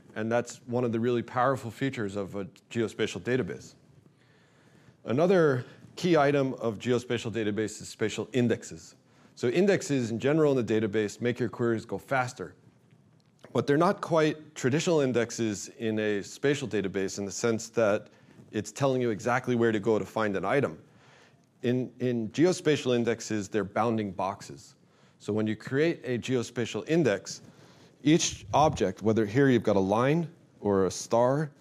and that's one of the really powerful features of a geospatial database. Another key item of geospatial database is spatial indexes. So indexes in general in the database make your queries go faster. But they're not quite traditional indexes in a spatial database in the sense that it's telling you exactly where to go to find an item. In, in geospatial indexes, they're bounding boxes. So when you create a geospatial index, each object, whether here you've got a line or a star,